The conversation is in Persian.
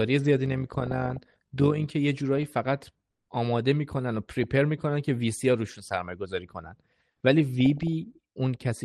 زیادی نمیکنن دو اینکه یه جورایی فقط آماده میکنن و پریپر میکنن که وی ها روشون سرمایه گذاری کنن ولی وی بی اون کسی